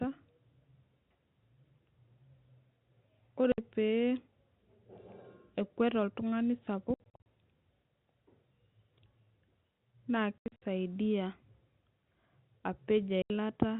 ore pekwet oltung'ani sapuk naa keisaidia apej eilata